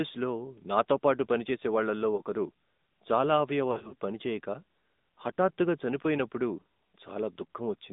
ఆఫీసులో నాతో పాటు పనిచేసేవాళ్ళలో ఒకరు చాలా అవయవాలు పనిచేయక, హఠాత్తుగా చనిపోయినప్పుడు చాలా దుఃఖం వచ్చింది.